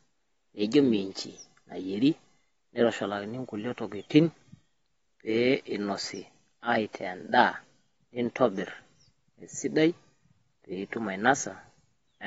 ejo miinji nayeeri neitoshonakini kulee ntokitin pee inosii aitee endaa, intobir sidaa pii intuum ainasaa